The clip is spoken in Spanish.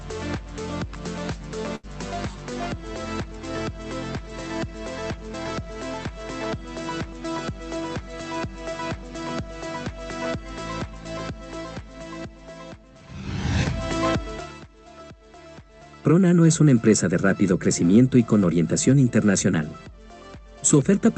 Pronano es una empresa de rápido crecimiento y con orientación internacional. Su oferta